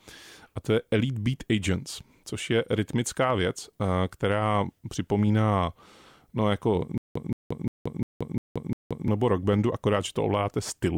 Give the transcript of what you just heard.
a to je Elite Beat Agents, což je rytmická věc, která připomíná no jako nebo Rock Bandu, akorát, že to ovládáte